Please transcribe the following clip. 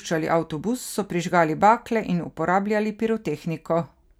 zapuščali avtobus, so prižgali bakle in uporabljali pirotehniko.